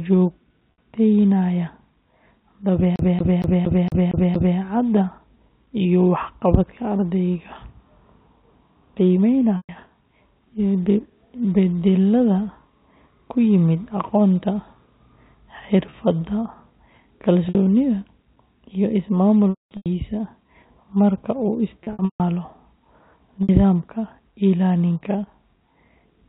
korjoogteynaya dabeecadda iyo waxqabadka ardayga, qiimeynaya isbeddelada ku yimid aqoonta, xirfadda, kalsoonida iyo is-maamulkiisa marka uu isticmaalo nidaamka e-learning-ka,